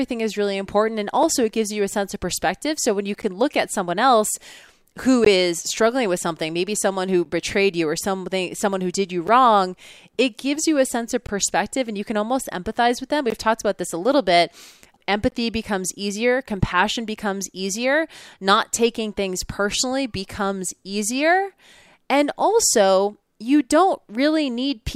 everything is really important. And also, it gives you a sense of perspective. So when you can look at someone else, who is struggling with something, maybe someone who betrayed you or something someone who did you wrong, it gives you a sense of perspective and you can almost empathize with them. We've talked about this a little bit. Empathy becomes easier, compassion becomes easier, not taking things personally becomes easier. And also, you don't really need